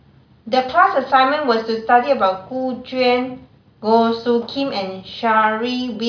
the class assignment was to study about Gu Juan Goh Soo Khim and Sha'ari